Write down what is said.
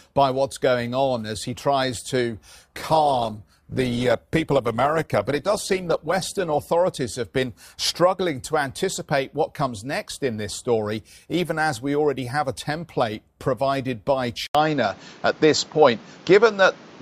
by what's going on as he tries to calm the uh, people of America. But it does seem that Western authorities have been struggling to anticipate what comes next in this story, even as we already have a template provided by China at this point. Given that